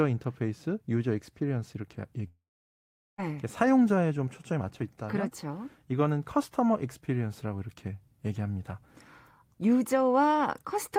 인터페이스, 유저 익스피리언스 이렇게 얘기를 네. 사용자에 좀 초점이 맞춰 있다면 그렇죠. 이거는 커스터머 익스피리언스라고 이렇게 얘기합니다. 유저와 커스터머의